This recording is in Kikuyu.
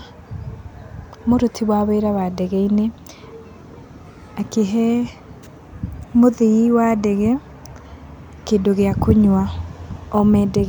mũruti wa wĩra wa ndege-inĩ akĩhe mũthii wa ndege kĩndũ gĩa kũnyua o me